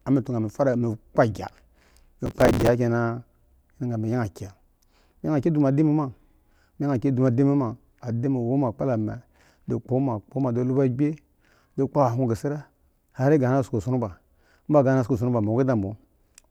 fara kpo a agya ga mi yanag a kye mi kye adani mi ga di lub agbi kpa ada mi siri gayan luku sko emba kahana sko esson adami mi wo keda bmo